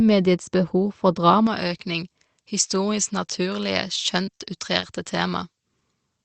filmmediets behov for dramaøkning historiens naturlige - skjønt outrerte - tema.